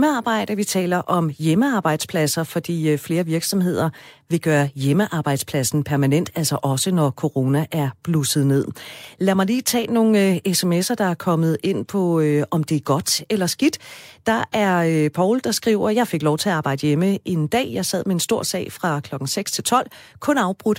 hjemmearbejde. Vi taler om hjemmearbejdspladser, fordi øh, flere virksomheder vil gøre hjemmearbejdspladsen permanent, altså også når corona er blusset ned. Lad mig lige tage nogle øh, sms'er, der er kommet ind på, øh, om det er godt eller skidt. Der er øh, Paul, der skriver, jeg fik lov til at arbejde hjemme en dag. Jeg sad med en stor sag fra klokken 6 til 12, kun afbrudt